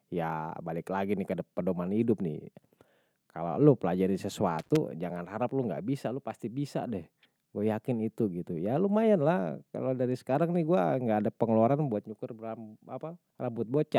ya balik lagi nih ke pedoman hidup nih kalau lu pelajari sesuatu jangan harap lu gak bisa, lu pasti bisa deh, gue yakin itu, ya lumayan lah, kalau dari sekarang nih gue gak ada pengeluaran buat nyukur apa rambut rambut bocah